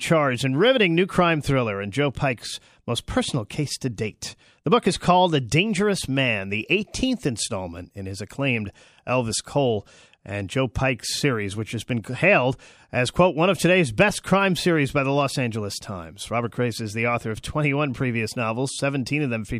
charged and riveting new crime thriller and Joe Pike's most personal case to date. The book is called A Dangerous Man, the 18th installment in his acclaimed Elvis Cole and Joe Pike's series, which has been hailed as, quote, one of today's best crime series by the Los Angeles Times. Robert Crais is the author of 21 previous novels, 17 of them